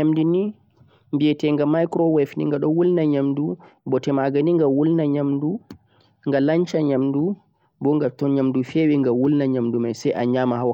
nyamdu ni bhitegha microwave gha do wulna nyamdu bote magha ni gha wulna nymadu gha lancha nymadu boh to nyamdu fewi gha wulna nyamdu mai sai nyama